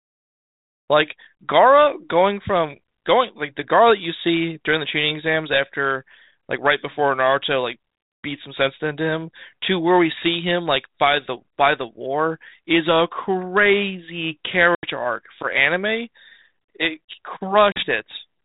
Like Gara going from going like the Gara that you see during the tuning exams after like right before Naruto like beat some sense into him to where we see him like by the by the war is a crazy character arc for anime. It crushed it.